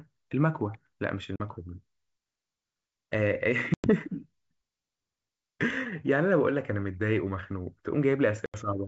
المكوة لا مش المكوة دي آه يعني انا بقول لك انا متضايق ومخنوق تقوم جايب لي اسئله صعبه